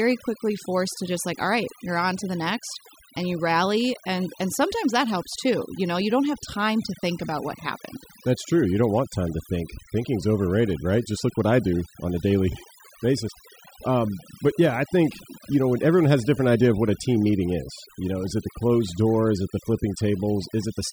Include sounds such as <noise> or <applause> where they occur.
quickly forced to just like, all right, you're on to the next and you rally and and sometimes that helps too. You know, you don't have time to think about what happened. That's true. You don't want time to think. Thinking's overrated, right? Just look what I do on a daily <laughs> basis. Um, but yeah, I think you know when everyone has a different idea of what a team meeting is. You know, is it the closed door? Is it the flipping tables? Is it the